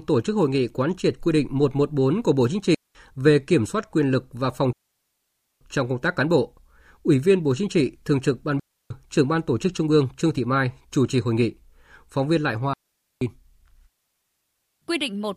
tổ chức hội nghị quán triệt quy định 114 của Bộ Chính trị về kiểm soát quyền lực và phòng trong công tác cán bộ. Ủy viên Bộ Chính trị, Thường trực Ban Bí Trưởng Ban Tổ chức Trung ương Trương Thị Mai chủ trì hội nghị. Phóng viên Lại Hoa tin. Quy định